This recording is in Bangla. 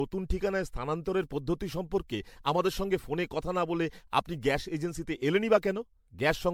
নতুন ঠিকানায় স্থানান্তরের পদ্ধতি সম্পর্কে আমাদের সঙ্গে ফোনে কথা না বলে আপনি গ্যাস এজেন্সিতে এলেনই বা কেন? গ্যাস